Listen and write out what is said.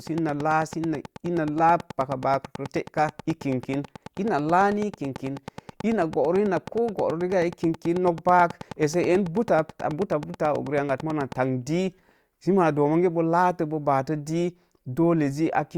sə ina laa, i pa laa paka baaro tə ka, ii kinkin ina lani kinkin ina goro, ko i goro rigaya ii kinkin not baak ess, essə en, buta a buta og buta ri an at mona tanɗi, sə mona do monge laatə boo batə dii, dolle ji a